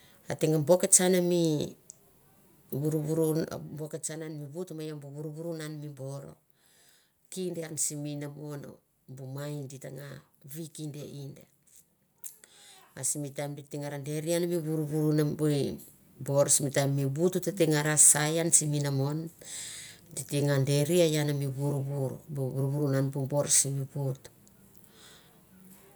nga boeke tsan mi vut ma ian bu vurvurun mi bor. kinda an sim inamon bu mai di ta nga vikainda. A simi taim di teng ra deri an mi vurvurun an sim vut.